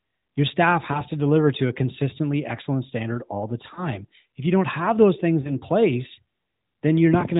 Your staff has to deliver to a consistently excellent standard all the time. If you don't have those things place, then you're not going